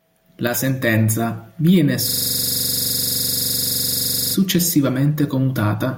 La sentenza viene successivamente commutata